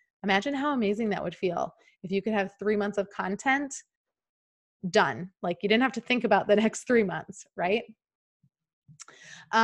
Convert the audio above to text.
Imagine how amazing that would feel if you could have three months of content done. Like you didn't have to think about the next three months, right?